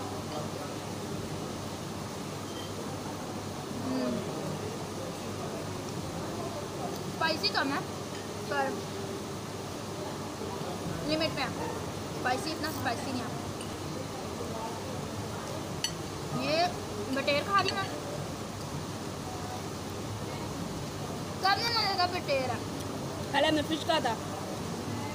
Spicy हम्म। कम है पर limit में स्पाइसी इतना स्पाइसी नहीं है ये बटेर खा रही हूँ मैं कब ना लगेगा बटेर है पहले मैं फिश का था